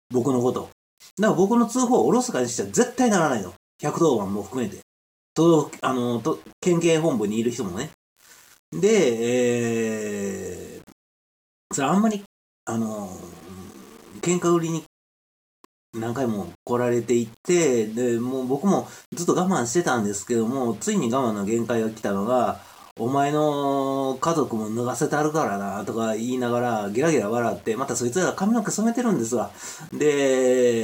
僕のこと。だから僕の通報をおろそかにしちゃ絶対ならないの。110番も含めて、都道府、あの、と県警本部にいる人もね。で、えー、それあんまり、あの、喧嘩売りに何回も来られていて、で、もう僕もずっと我慢してたんですけども、ついに我慢の限界が来たのが、お前の家族も脱がせてあるからな、とか言いながら、ゲラゲラ笑って、またそいつが髪の毛染めてるんですわ。で、